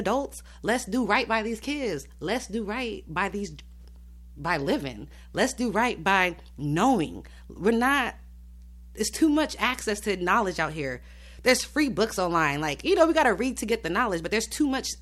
adults, let's do right by these kids. Let's do right by these by living. Let's do right by knowing. We're not it's too much access to knowledge out here. There's free books online. Like, you know, we got to read to get the knowledge, but there's too much